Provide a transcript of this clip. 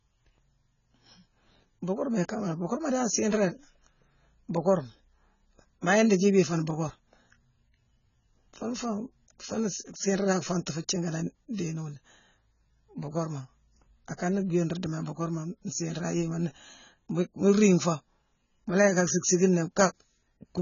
Buukeurma ikaama, buukeurma dan siira la déé. Buukeurma, maa yick ndiithi iwii fooni buukeurma. Fuune fuu- fuuna siira dan foogtu fuu thiiganoone déénowu nnéé, buukeurma. Akana bhii yooni nruu diini buukeurma nsiiri. Ayéémoo nnéé, mu- mu riigh foo, mu la yick a siick siick nnéé ka